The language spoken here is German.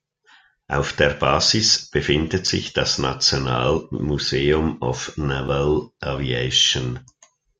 Auf der Basis befindet sich das National Museum of Naval Aviation.